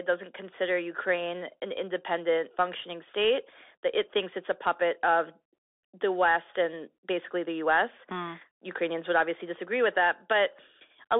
it doesn't consider Ukraine an independent functioning state, that it thinks it's a puppet of the West and basically the US. Mm. Ukrainians would obviously disagree with that. But a